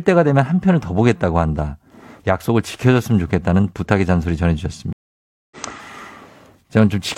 때가 되면 한 편을 더 보겠다고 한다. 약속을 지켜줬으면 좋겠다는 부탁의 잔소리 전해주셨습니다. 저는 좀